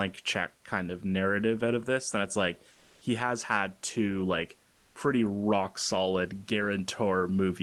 check kind of narrative out of this, then it's like he has had two like pretty rock solid guarantor movies